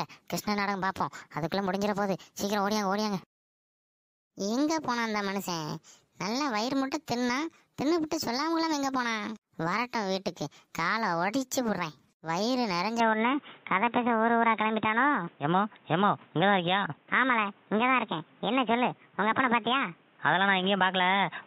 கிருஷ்ண நாடகம் பார்ப்போம் அதுக்குள்ளே முடிஞ்சிட போகுது சீக்கிரம் ஓடியாங்க ஓடியாங்க எங்கே போனான் அந்த மனுஷன் நல்லா வயிறு மட்டும் தின்னா தின்னுபிட்டு சொல்லாமலாம் எங்கே போனான் வரட்டும் வீட்டுக்கு காலை ஒடிச்சு விட்றேன் வயிறு நிறைஞ்ச உடனே கதை பேச ஊர் ஊரா கிளம்பிட்டானோ ஏமோ ஏமோ இங்கதான் இருக்கியா ஆமால இங்கதான் இருக்கேன் என்ன சொல்லு உங்க அப்பனை பாத்தியா அதெல்லாம் நான் எங்கேயும் பார்க்கல